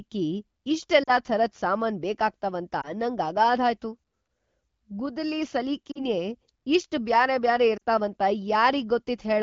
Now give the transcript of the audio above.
ಇಷ್ಟೆಲ್ಲಾ ಥರದ್ ಸಾಮಾನ್‌ ಬೇಕಾಗ್ತಾವಂತ ನಂಗ್ ಅಗಾಧಾಯ್ತು. ಗುದ್ದಲಿ ಸಲಿಕಿನೇ ಇಷ್ಟ್‌ ಬ್ಯಾರೆಬ್ಯಾರೆ ಇರ್ತಾವಂತ ಯಾರಿಗ್‌ ಗೊತ್ತಿತ್‌ ಹೇಳ?